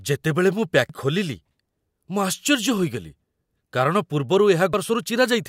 ଯେତେବେଳେ ମୁଁ ପ୍ୟାକେଜ୍‌ଟି ଖୋଲିଲି, ମୁଁ ଆଶ୍ଚର୍ଯ୍ୟ ହୋଇଗଲି କାରଣ ପୂର୍ବରୁ ଏହା ପାର୍ଶ୍ୱରୁ ଚିରାଯାଇଥିଲା!